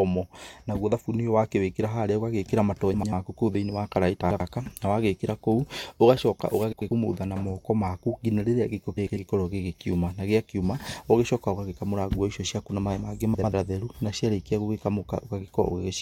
Omo, naguo thabuni ũyũ wakĩwĩkĩra harĩa ũgagĩkĩra matonya maku kũu thĩiniĩ wa karaĩ ta gaka, na wagĩkĩra kũu, ũgacoka ũgagĩkumutha na moko maku nginya rĩrĩa gĩko gĩgũgĩkorwo gĩkiuma na gĩakiuma, ũgacoka ũgagĩkamũra nguo icio ciaku na maĩ mangĩ matheratheru, na ciarĩkia gũgĩkamũka ũgagĩkorwo ũgĩcianĩka.